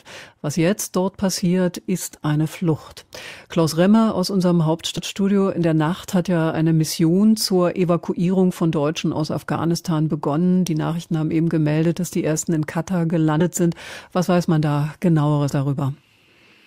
Was jetzt dort passiert, ist eine Flucht. Klaus Remmer aus unserem Hauptstadtstudio in der Nacht hat ja eine Mission zur Evakuierung von Deutschen aus Afghanistan begonnen. Die Nachrichten haben eben gemeldet, dass die ersten in Katar gelandet sind. Was weiß man da genaueres darüber?